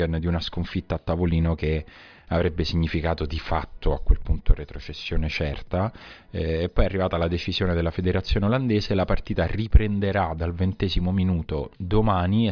di una sconfitta a tavolino che avrebbe significato di fatto a quel punto retrocessione certa. Eh, e poi è arrivata la decisione della federazione olandese, la partita riprenderà dal ventesimo minuto domani e